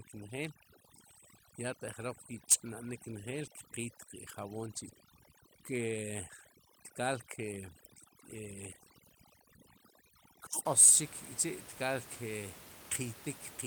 njeel ya taq jroq ki'ch'na'nik njeel kqiit qe jab'oon chi'chrij, kee tkaal ke e kq'osxik k'chi' tkaal ke' ki qitik